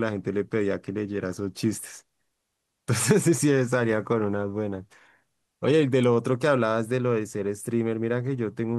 la gente le pedía que leyera esos chistes. Entonces sí, sí, salía con unas buenas. Oye, y de lo otro que hablabas de lo de ser streamer, mira que yo tengo